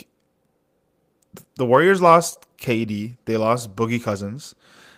the Warriors lost KD, they lost Boogie Cousins,